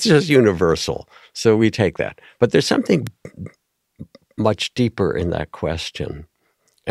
just universal, so we take that. But there's something much deeper in that question,